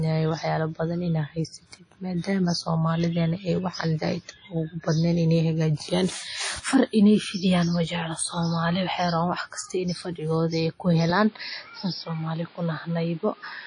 ay u adeegtaa qofka Soomaaliyeed si ay ugu xidhaan waxyaabaha ay qaataan sida dharkooda, cuntadooda, iyo qalabkooda, gaar ahaan